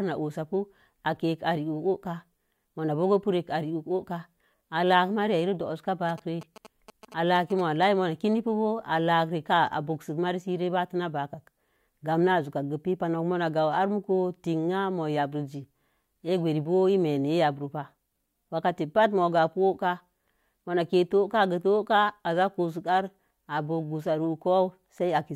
nawosapu akə a rekə o'okai mona bo̱o̱gon rekə. I regə o'okai a la'ak marin ya i do'uka ba'akrə a laki ma la'a ma kini pu bo̱o̱ a la'ak rekə a bo̱o̱səkin bo̱o̱h. marri gomna su'ukan gaag pipa. Nok ma ga'uwu are muko tinya ma ya'a zi sə ā gweri bo̱o̱ i menei yankupa waketibati a pi book. muna ke tə o'oka. Iza kosun are a bo̱o̱gə kuwu, i ruū ku kwūū a